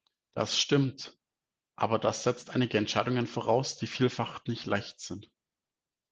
Das stimmt, aber das setzt einige Entscheidungen voraus, die vielfach nicht leicht sind.